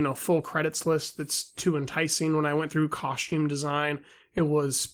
know, full credits list that's too enticing. When I went through costume design, it was